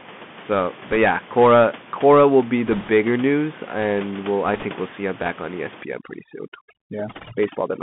So, but yeah, Cora Cora will be the bigger news, and we'll I think we'll see him back on ESPN pretty soon. Yeah, baseball